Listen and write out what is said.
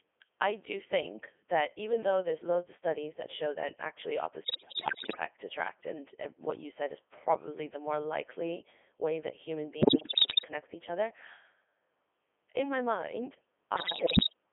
I do think that even though there's loads of studies that show that actually opposites don't in fact attract, and, what you said is probably the more likely way that human beings like to connect with each other. In my mind, I